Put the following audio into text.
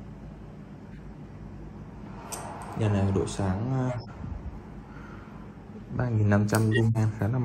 đèn này độ sáng 3500 ờ, lumen khá là